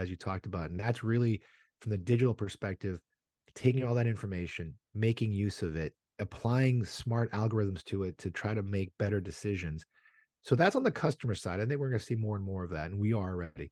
as you talked about, and that's really from the digital perspective, taking all that information, making use of it, applying smart algorithms to it to try to make better decisions. So that's on the customer side. I think we're going to see more and more of that, and we are already.